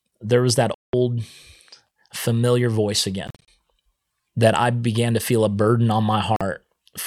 there was that old familiar voice again that I began to feel a burden on my heart